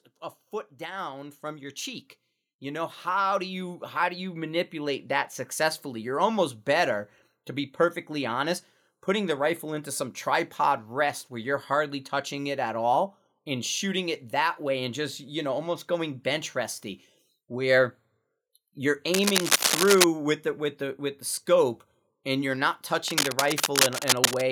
a foot down from your cheek. You know how do you how do you manipulate that successfully? You're almost better to be perfectly honest putting the rifle into some tripod rest where you're hardly touching it at all and shooting it that way and just, you know, almost going bench resty where you're aiming through with the with the with the scope and you're not touching the rifle in, in a way